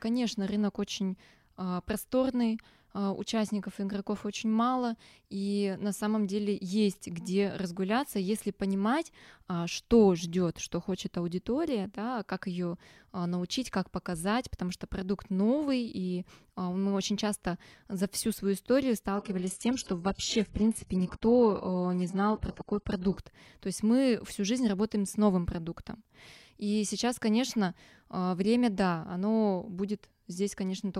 конечно, рынок очень э, просторный, а, участников и игроков очень мало, и на самом деле есть где разгуляться, если понимать, а, что ждет, что хочет аудитория, да, как ее а, научить, как показать, потому что продукт новый, и мы очень часто за всю свою историю сталкивались с тем, что вообще, в принципе, никто не знал про такой продукт. То есть мы всю жизнь работаем с новым продуктом. И сейчас, конечно, время, да, оно будет здесь, конечно,